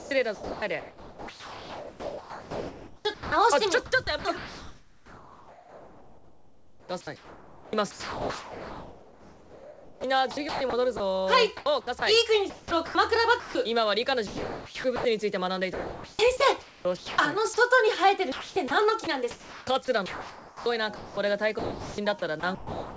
失礼だぞ、帰れ。なんかずれてるっていうかずれてるちょっと直しあ、てちみょ、ちょっとやめてくれ、ちょ。葛西、今すぐ戻してくれ、頼む。みんな授業に戻るぞはいおう葛西いい国作ろう鎌倉幕府今は理科の授業だ植物について学んでいただろう先生どうした葛あの外に生えてる木って何の木なんですか桂の木だすごいな葛西これが太鼓の達人だったら何コンボか言っ